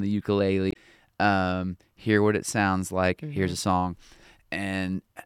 the ukulele, um, hear what it sounds like. Mm-hmm. Here's a mm-hmm. song, and